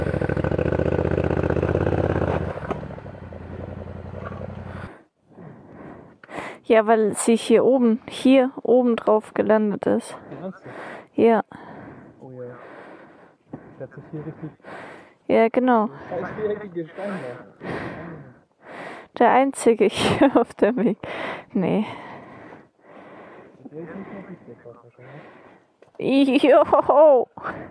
Ja, weil sie hier oben, hier oben drauf gelandet ist. Ja. Oh ja. Ich hatte hier richtig. Ja, genau. Der einzige hier auf dem Weg. Nee. Jo, oh, oh, oh.